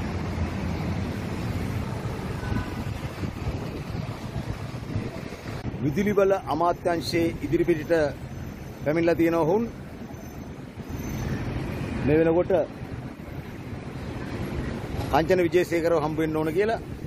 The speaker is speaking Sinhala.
විදුලි බල අමාත්‍යංශයේ ඉදිරිපිට පැමිණලා තියෙන ඔවුන් මේ වෙනකොට කංචන විජේසේකරව හම්බ වෙන්න ඕන කියලා